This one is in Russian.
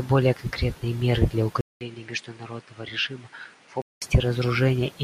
более конкретные меры для укрепления международного режима в области разоружения и